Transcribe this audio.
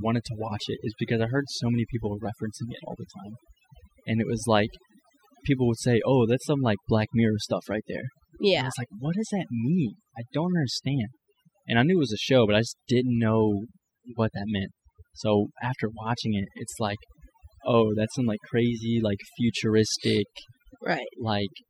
wanted to watch it is because I heard so many people referencing it all the time. And it was like people would say, "Oh, that's some like Black Mirror stuff right there." Yeah. And I was like, "What does that mean? I don't understand." And I knew it was a show, but I just didn't know what that meant. So after watching it, it's like, "Oh, that's some like crazy like futuristic right. like